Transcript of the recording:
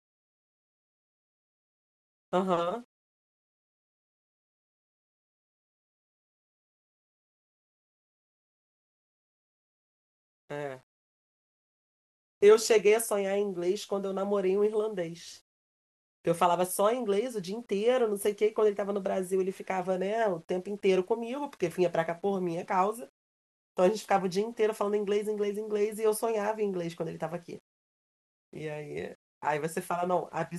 Aham. é. Eu cheguei a sonhar em inglês quando eu namorei um irlandês. Eu falava só inglês o dia inteiro, não sei o quê. E Quando ele estava no Brasil, ele ficava, né, o tempo inteiro comigo, porque vinha pra cá por minha causa. Então a gente ficava o dia inteiro falando inglês, inglês, inglês, e eu sonhava em inglês quando ele estava aqui. E aí, aí você fala, não,